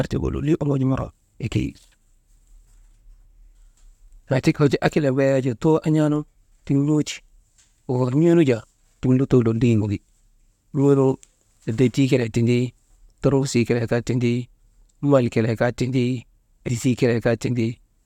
barik tiigin lolii oŋoji maawaahit ekeyi. Aatika wujaa akil embee yak jaa too an̰aanu tiŋ n̰uu ti woo n̰uu nu jaa tiŋ lutoo lolii windi, n̰uu deetii kelee tindi, tormbosii kelee kaa tindi, mal kelee kaa tindii, endisii kelee kaa tindi,